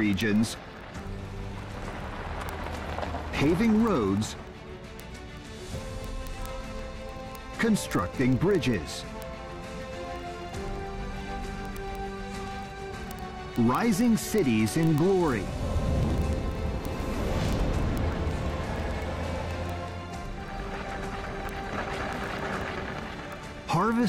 regions Paving roads constructing bridges. Rising Cities in Glory. Harvesting